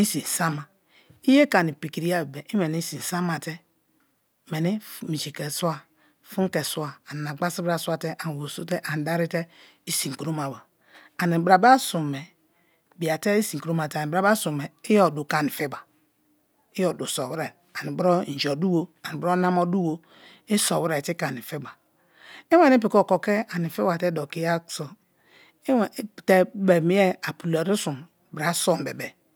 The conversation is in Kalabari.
sin sama i ye prikiri ya bebe-e i weni bin samaa te meni minji ke swa fun ke swa ani na ghasi bra swa te ani weri so te ani derite i sin kromaba ani brabe arusun me biate isinkromate-e i odu ke ani fi ba i odu so we're ani bro inji odu o ani bro nama odu-o i so we're te i ke ani fiba, i weni piki oko ani fi ba dokiya so te be-em ye apulo arusun bra som bebe-e.